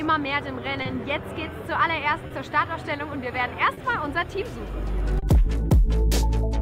immer mehr dem Rennen. Jetzt geht es zuallererst zur Startausstellung und wir werden erstmal unser Team suchen.